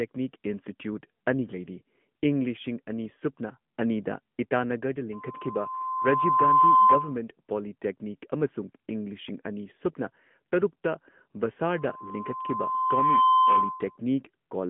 polytechnic institute ꯑꯅꯤ ꯂꯩꯔꯤ ꯏꯪ ꯂꯤꯁꯤꯡ ꯑꯅꯤ ꯁꯨꯞꯅ ꯑꯅꯤꯗ ꯏꯇꯥꯅꯒꯔꯗ ꯂꯤꯡꯈꯠꯈꯤꯕ ꯔꯥꯖꯤꯕ ꯒꯥꯟꯙꯤ ꯒꯚꯔꯟꯃꯦꯟꯠ ꯄꯣꯂꯤꯇꯦꯛꯅꯤꯛ ꯑꯃꯁꯨꯡ ꯏꯪ ꯂꯤꯁꯤꯡ ꯑꯅꯤ ꯁꯨꯞꯅ ꯇꯔꯨꯛꯇ ꯕꯥꯁꯥꯔꯗ ꯂꯤꯡꯈꯠꯈꯤꯕ ꯇꯣꯃꯤ ꯄꯣꯂꯤꯇꯦꯛꯅꯤꯛ